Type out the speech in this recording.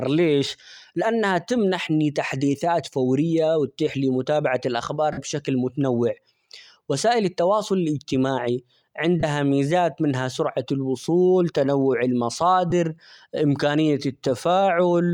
ليش؟ لأنها تمنحني تحديثات فورية ،وتتيح لي متابعة الأخبار بشكل متنوع ، وسائل التواصل الإجتماعي عندها ميزات منها سرعة الوصول، تنوع المصادر، إمكانية التفاعل